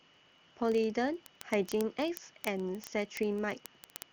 Polident Hygin X and Cetrimide